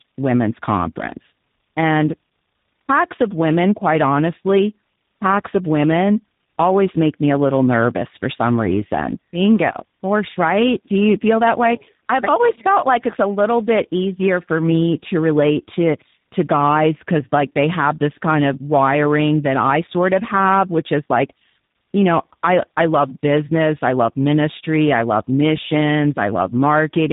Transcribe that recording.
women's conference. And packs of women, quite honestly, packs of women always make me a little nervous for some reason. Bingo. Horse, right? Do you feel that way? Oh, I've always felt like it's a little bit easier for me to relate to to guys cuz like they have this kind of wiring that I sort of have, which is like you know, I I love business, I love ministry, I love missions, I love marketing,